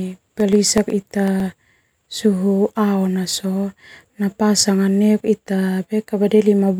palisak ita suhu ao na sona pasang neuk ita lima